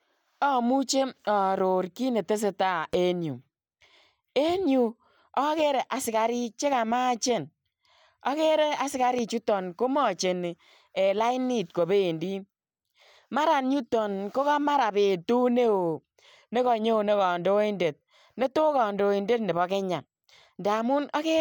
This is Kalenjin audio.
Amuchei aaoror kiit ne tesetai en Yuu en Yuu agere askariik che kamacheen askariik chutoon komacheni en lainit kobendii maraan ko betuut ne wooh nekanyonei kandoindet ne thoo kandoindet nebo [Kenya] ndamuun agere